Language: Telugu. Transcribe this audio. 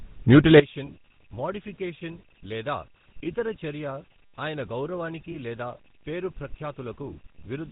ముటిలేషన్, మోడిఫికేషన్ లేదా ఇతర చర్య ఆయన గౌరవానికి లేదా పేరు ప్రఖ్యాతులకు